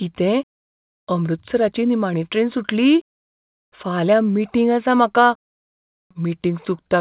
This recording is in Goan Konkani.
कितें, अमृतसराची निमाणी ट्रेन सुटली? फाल्यां मीटिंग आसा म्हाका. मीटिंग चुकता